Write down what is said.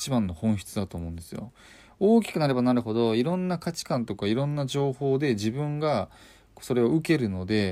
番の本質だと思うんですよ。大きくなればなるほどいろんな価値観とかいろんな情報で自分がそれを受けるので